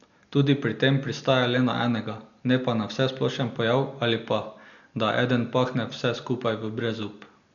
Tudi pri tem pristajam le na enega, ne pa na vsesplošen pojav ali pa da eden pahne vse skupaj v brezup.